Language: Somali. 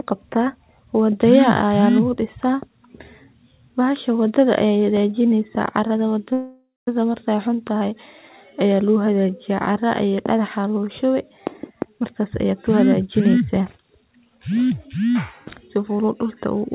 lagaqabtaa wadaya aya lagudisaa bahasha wadadha ayee hagaajineysa . Caradha wadadha markeey xuntahay ayaa laguhagaajiya cara iyo dagax ayaa lagushubi markas ayaa kuhagaajineysa sifuluu dulka uu